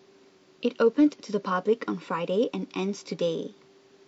it opened to the public on Friday and ends today